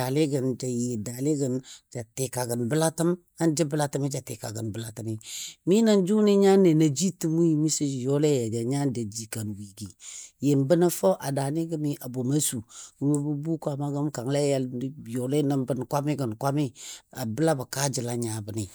dali gən ja yɨ dali gən ja tika gən bəlatəm na jə bəlatəmi ja tika gən bəlatəmi. Mi nə jʊnɨ nyanne na jitəm wi miso jə yɔle ya ja nyan ja jikan wigɨ. Yɨm bənɔ fou a daani gəmi a bʊm a su nəngɔ bə bum kwaama gəm kangle yal yɔle nən bən kwami gən kwami a bəlabɔ kaajəl a nya bəni.